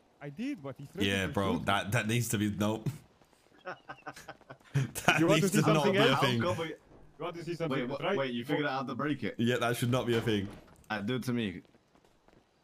I did, but he's. Yeah, bro. That that needs to be nope you want to see something else? Oh, you want to see something? Wait, right? wait, you figured out how to break it? Yeah, that should not be a thing. Right, uh, do it to me.